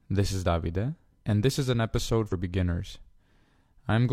This is Davide, and this is an episode beginners. I'm